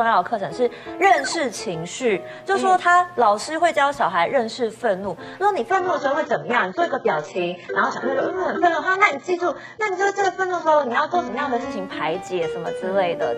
会教小孩认识愤怒，说你愤怒的时候会怎么样？你做一个表情，然后小朋友说嗯很愤怒。他说那你记住，那你就是这个愤怒的时候你要做什么样的事情排解什么之类的